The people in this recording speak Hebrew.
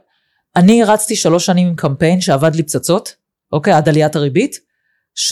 אני רצתי שלוש שנים עם קמפיין שעבד לי פצצות, אוקיי, עד עליית הריבית,